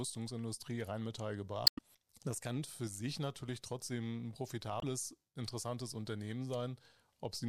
Rüstungsindustrie Rheinmetall gebracht, das kann für sich natürlich trotzdem ein profitables, interessantes Unternehmen sein, ob sie